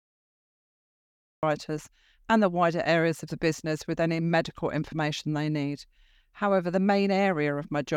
underwriters, and the wider areas of the business with any medical information they need. However, the main area of my job